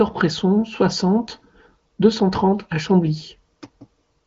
Presson, soixante, deux cent trente à Chambly